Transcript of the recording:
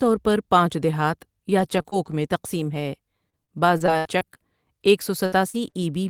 طور پر پانچ دیہات یا چکوک میں تقسیم ہے بازار چک ایک سو ستاسی ای بی